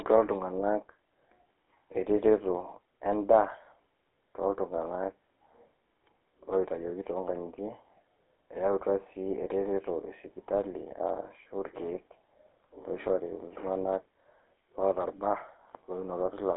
iltunganak eretoto edaa. tooltunganak oitayioki too nkang'itie, eyautua sii eretoto e sipitali, oorkeek. naabakieki iltunganak oota irbaa. ore ina olong' teilo